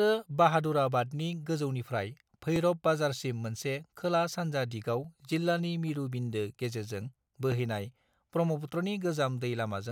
बाहादुराबादनि गोजौनिफ्राय भैरब बाजारसिम मोनसे खोला-सानजा दिगाव जिल्लानि मिरु बिन्दो गेजेरजों बोहैनाय ब्रह्मपुत्रनि गोजाम दै लामाजों